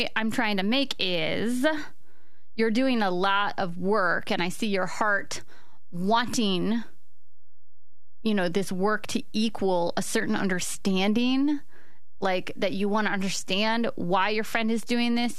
i'm trying to make is you're doing a lot of work and I see your heart wanting you know this work to equal a certain understanding like that you want to understand why your friend is doing this